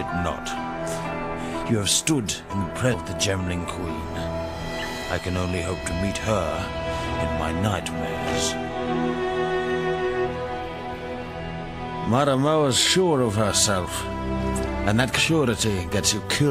not. You have stood in the of the Gemling Queen. I can only hope to meet her in my nightmares. is sure of herself. And that surety gets you